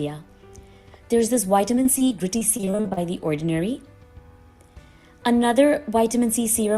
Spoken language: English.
India. There's this vitamin C gritty serum by The Ordinary. Another vitamin C serum